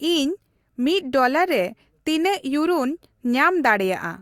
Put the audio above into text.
ᱤᱧ ᱢᱤᱫ ᱰᱚᱞᱟᱨ ᱨᱮ ᱛᱤᱱᱟᱹᱜ ᱤᱣᱨᱳᱧ ᱧᱟᱢ ᱫᱟᱲᱮᱭᱟᱜᱼᱟ ?